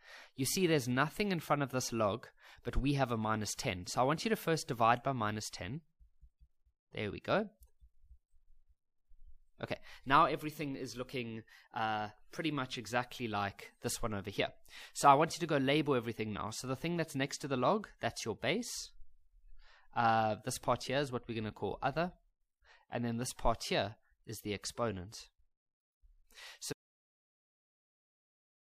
You see, there's nothing in front of this log, but we have a minus 10. So I want you to first divide by minus 10. There we go. Okay, now everything is looking uh, pretty much exactly like this one over here. So I want you to go label everything now. So the thing that's next to the log, that's your base. Uh, this part here is what we're going to call other. And then this part here is the exponent. So